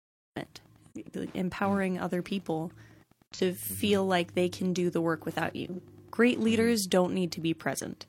empowerment. Mm-hmm. empowering other people to mm-hmm. feel like they can do the work without you. Great mm-hmm. leaders don't need to be present.